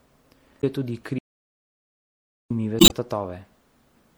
tudi zanimive za tatove.